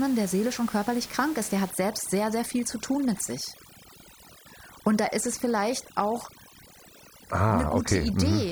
der seelisch und körperlich krank ist. Der hat selbst sehr, sehr viel zu tun mit sich. Und da ist es vielleicht auch ah, eine gute okay. Mhm. Idee